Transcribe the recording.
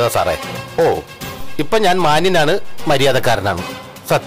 സാറേ ഓ ഇപ്പൊ ഞാൻ മാന്യനാണ് മര്യാദക്കാരനാണ് സത്യം